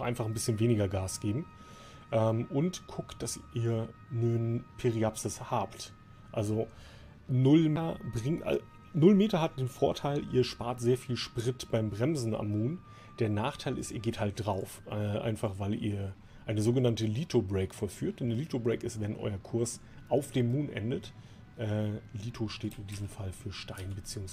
einfach ein bisschen weniger Gas geben. Ähm, und guckt, dass ihr einen Periapsis habt. Also 0 Meter bringt. Äh, 0 Meter hat den Vorteil, ihr spart sehr viel Sprit beim Bremsen am Moon. Der Nachteil ist, ihr geht halt drauf, äh, einfach weil ihr eine sogenannte Lito-Break vollführt. Und eine Lito-Break ist, wenn euer Kurs auf dem Moon endet. Äh, Lito steht in diesem Fall für Stein bzw.